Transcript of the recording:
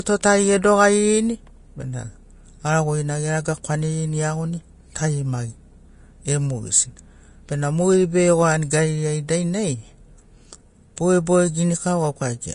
meto tari edogaririni bena garagorina eragakwanerini eagoni tarimai e mogesina bena mogeri be gorani gaririai dainai bogeboge ginikau gauka